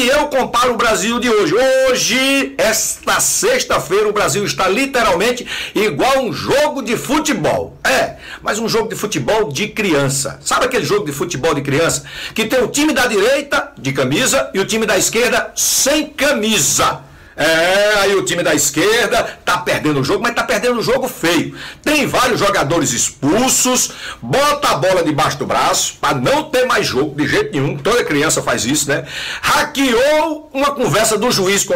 eu comparo o Brasil de hoje. Hoje, esta sexta-feira, o Brasil está literalmente igual um jogo de futebol. É, mas um jogo de futebol de criança. Sabe aquele jogo de futebol de criança que tem o time da direita de camisa e o time da esquerda sem camisa? É, aí o time da esquerda tá perdendo o jogo, mas tá perdendo o jogo feio. Tem vários jogadores expulsos, bota a bola debaixo do braço para não ter mais jogo de jeito nenhum. Toda criança faz isso, né? Hackeou uma conversa do juiz com